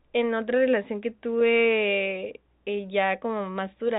en otra relación que tuve eh, ya como más dura,